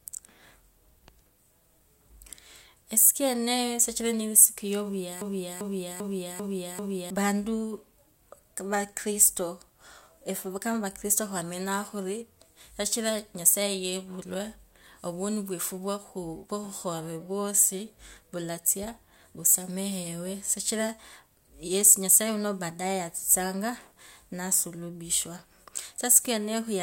isiku yeneyo sichira niyosiku yovuyatsi, vantu, vakiristo, efwe kama vakiristo khwaminya khuri, kachira nyasaye yevulwa ovwori vwefu vwakhukhorire vwosi. Vulatsa vusamehewe kachira, yesu nyasaye uno atsitsanga baadae atsitsanga nasulubishwa, sa isiku yeneyo